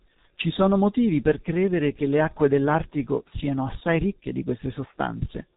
Ci sono motivi per credere che le acque dell'Artico siano assai ricche di queste sostanze.